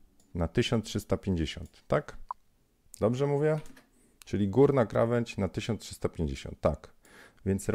na 1350, tak? Dobrze mówię? Czyli górna krawędź na 1350, tak. Więc